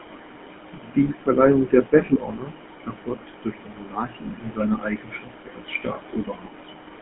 Die Verleihung der Battle Honour erfolgt durch den Monarchen in seiner Eigenschaft als Staatsoberhaupt.